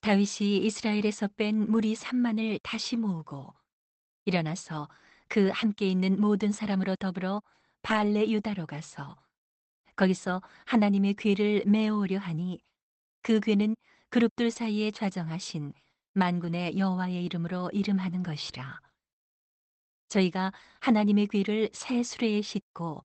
다윗이 이스라엘에서 뺀 무리 3만을 다시 모으고 일어나서 그 함께 있는 모든 사람으로 더불어 발레 유다로 가서 거기서 하나님의 괴를 메어오려 하니 그 괴는 그룹들 사이에 좌정하신 만군의 여호와의 이름으로 이름하는 것이라 저희가 하나님의 귀를새 수레에 싣고